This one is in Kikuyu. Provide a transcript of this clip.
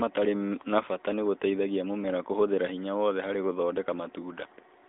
matarĩ na bata nĩ gũteithagia mĩmera kũhũthira hinya wothe harĩ gũthondeka matunda